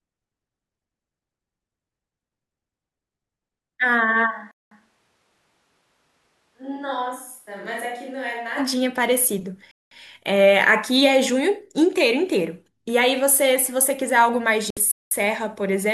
Ah, Nossa, mas aqui não é nadinha parecido. É, aqui é junho inteiro, inteiro. E aí você, se você quiser algo mais de serra, por